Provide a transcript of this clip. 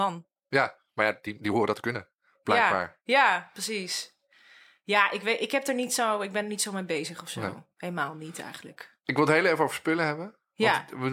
man. Ja, maar ja, die, die horen dat te kunnen, blijkbaar. Ja, ja precies. Ja, ik, weet, ik, heb er niet zo, ik ben niet zo mee bezig of zo. Helemaal niet eigenlijk. Ik wil het heel even over spullen hebben. Ja. we